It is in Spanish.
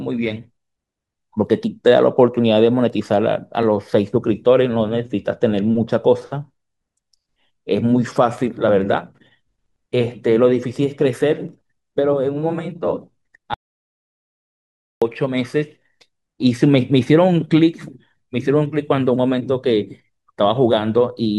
muy bien. Porque Kicks te da la oportunidad de monetizar a, a los seis suscriptores. No necesitas tener mucha cosa. Es muy fácil, la verdad. Este, lo difícil es crecer. Pero en un momento, ocho meses. Y se me, me hicieron un clic, me hicieron un clic cuando un momento que estaba jugando